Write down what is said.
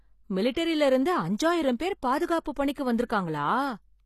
மிலிட்டரில இருந்து அஞ்சாயிரம் பேர் பாதுகாப்பு பணிக்கு வந்திருக்கங்களா?